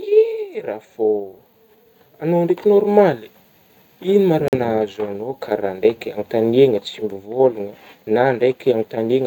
raha fô, agnao ndraiky normaly, ino ma raha nahazo agnao ka raha ndraika anontagniana tsy mivôlagna na ndraika anontagniana